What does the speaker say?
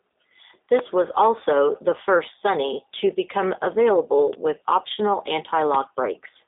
This was also the first Sunny to become available with optional anti-lock brakes.